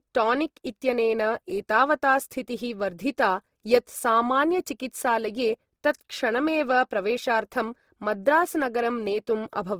tonic इत्यनेन एतावता स्थितिः वर्धिता यत् सामान्यचिकित्सालये तत्क्षणमेव प्रवेशार्थं मद्रासनगरं नेतुम् अभवत्